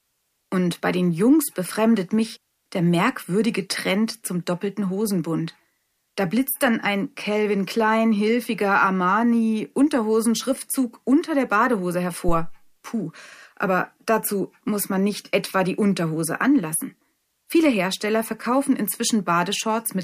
Und bei den Jungs befremdet mich der merkwürdige Trend zum doppelten Hosenbund. Da blitzt dann ein Calvin Klein, hilfiger Armani, Unterhosenschriftzug unter der Badehose hervor. Puh, aber dazu muss man nicht etwa die Unterhose anlassen. Viele Hersteller verkaufen inzwischen Badeshorts mit